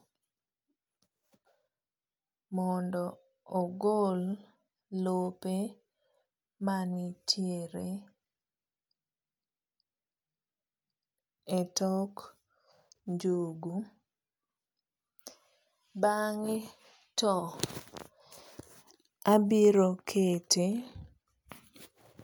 mondo agol lope manitiere e tok njugu bange to abiro kete